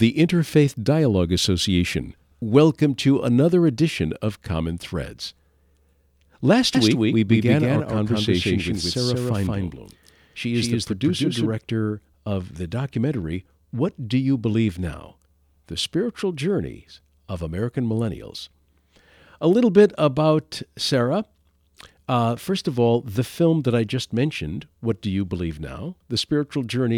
the Interfaith Dialogue Association. Welcome to another edition of Common Threads. Last week, we began our conversation with Sarah Feinbloom. She is the producer director of the documentary What Do You Believe Now? The Spiritual Journeys of American Millennials. A little bit about Sarah. Uh, first of all, the film that I just mentioned, What Do You Believe Now? The Spiritual Journeys